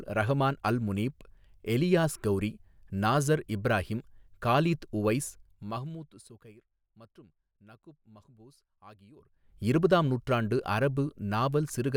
Rahman al Munif, Elias Khoury, Nasser Ibrahim, Khalid Uwais, Mahmoud Shukair மற்றும் Naguib Mahfouz ஆகியோர் இருபதாம் நூற்றாண்டு அரபு நாவல், சிறுகதை